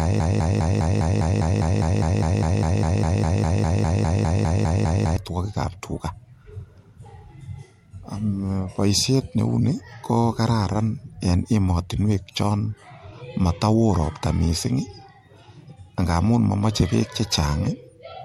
keyaen, amitwogik ab tuga. Boisist neu ni ko kararan en emotinwek chon motowoo ropta mising ngamun momoche beek che chang